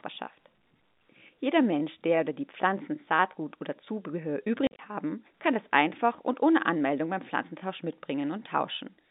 Nachbarschaft. Jeder Mensch, der oder die Pflanzen, Saatgut oder Zubehör übrig haben, kann das einfach und ohne Anmeldung beim Pflanzentausch mitbringen und tauschen.